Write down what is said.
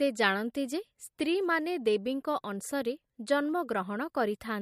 ସେ ଜାଣନ୍ତି ଯେ, ସ୍ତ୍ରୀମାନେ ଦେବୀଙ୍କ ଅଂଶରେ ଜନ୍ମଗ୍ରହଣ କରିଥାନ୍ତି